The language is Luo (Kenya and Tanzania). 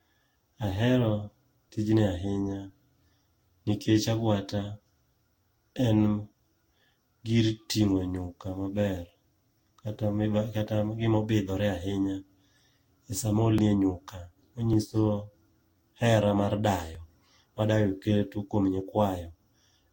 Ahero tijni ahinya, nikech agwata en gir ting'o nyuka maber. Kata miba kata gimobidhore ahinya, e samoolnie nyuka. Onyiso hera mar dayo, ma dayo keto kuom nyikwayo.